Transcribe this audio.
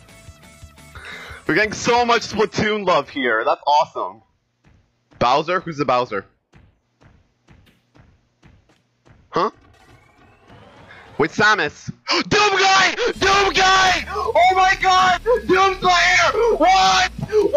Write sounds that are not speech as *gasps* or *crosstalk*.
We're getting so much Splatoon love here. That's awesome. Bowser? Who's the Bowser? Huh? With Samus. *gasps* Doom guy! Doom guy! Oh my god! Doom Slayer! What?